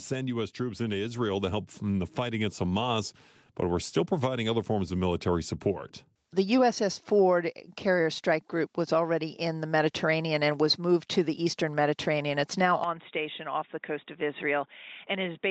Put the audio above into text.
send U.S. troops into Israel to help in the fight against Hamas, but we're still providing other forms of military support. The USS Ford carrier strike group was already in the Mediterranean and was moved to the eastern Mediterranean. It's now on station off the coast of Israel and is basically